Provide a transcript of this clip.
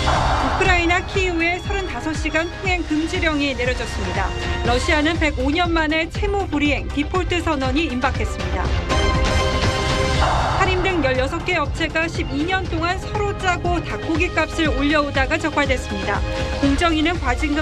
키이우에 35시간 통행 금지령이 내려졌습니다. 러시아는 105년 만에 채무 불이행 디폴트 선언이 임박했습니다. 할인 등 16개 업체가 12년 동안 서로 짜고 닭고기 값을 올려오다가 적발됐습니다. 공정위는 과징금